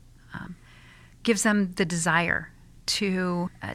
um, gives them the desire to uh,